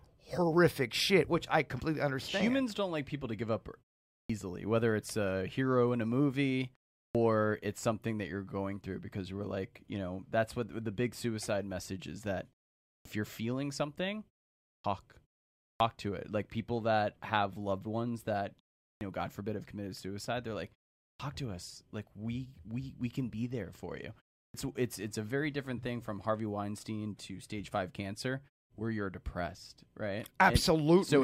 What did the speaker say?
horrific shit, which I completely understand. Humans don't like people to give up easily, whether it's a hero in a movie or it's something that you're going through because we're like, you know, that's what the big suicide message is that if you're feeling something, talk talk to it. Like people that have loved ones that, know, God forbid have committed suicide, they're like, talk to us. Like we we we can be there for you. It's it's it's a very different thing from Harvey Weinstein to stage 5 cancer where you're depressed, right? Absolutely. It, so